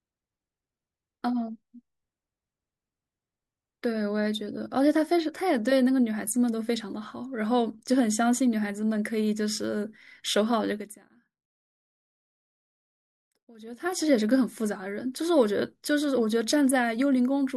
嗯，对，我也觉得，而且他非常，他也对那个女孩子们都非常的好，然后就很相信女孩子们可以就是守好这个家。我觉得他其实也是个很复杂的人，就是我觉得，就是我觉得站在幽灵公主